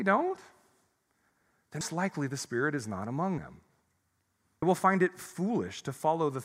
don't, then most likely the Spirit is not among them. will find it foolish to follow the